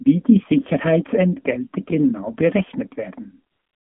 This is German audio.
wie die Sicherheitsentgelte genau berechnet werden.